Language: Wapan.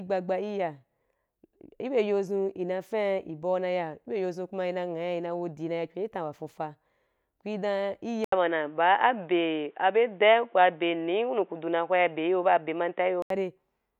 gha gba i ya i, i bye yo zun i ma fyani bau na ya i bye yo zun kuma i na nghan i na wodi i na ya kyon i tam wa fuufa kui dan i ya mana ba abe abye dai abe ni ku du na hwaí abei yo baa ku du na hwa abe mantai i yo ba rai